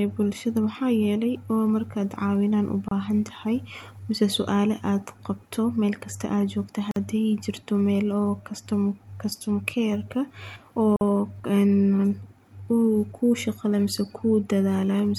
bulshada, narkaad cawinaad ubahan tahay ama suala aad qabto, sualaha ayeey kaaga jawabayaan,